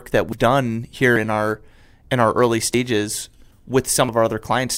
that we've done here in our in our early stages with some of our other clients